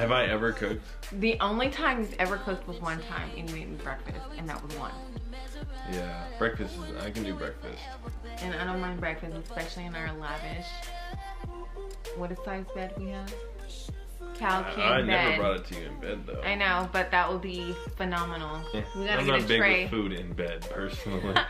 Have I ever cooked? The only time he's ever cooked was one time and we ate breakfast, and that was one. Yeah, breakfast, is, I can do breakfast. And I don't mind breakfast, especially in our lavish, what a size bed we have. King I, I never brought it to you in bed though. I know, but that will be phenomenal. Yeah. We gotta I'm get not a big with food in bed personally.